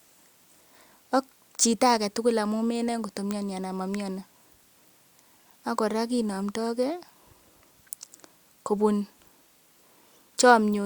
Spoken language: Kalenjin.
ak chito age tugul amun menoe kotko miani anan momiani ak kora kinomdage kobun chomyosiek